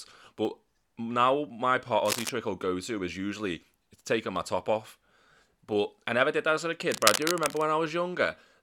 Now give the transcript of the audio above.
But now my party trick I'll go to is usually taking my top off. But I never did that as a kid. But I do remember when I was younger